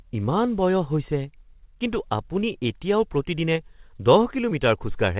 ইমান বয়স হৈছে কিন্তু আপুনি এতিয়াও প্ৰতিদিনে ১০ কিলোমিটাৰ খোজ কাঢ়ে?